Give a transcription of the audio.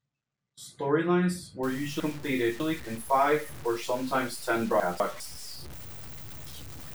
Storylines were usually completed in five, or sometimes ten broadcasts.